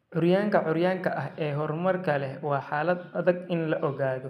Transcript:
Curyaanka curyaanka ah ee horumarka leh waa xaalad adag in la ogaado.